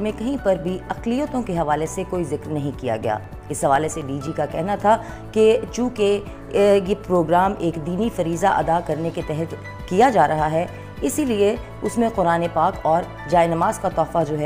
में कहीं पर भी अकलीतों के हवाले से कोई जिक्र नहीं किया गया इस हवाले से डीजी का कहना था कि चूँकि ये प्रोग्राम एक दीनी फरीज़ा अदा करने के तहत किया जा रहा है इसीलिए उसमें कुरान पाक और जाय नमाज का तोहफ़ा जो है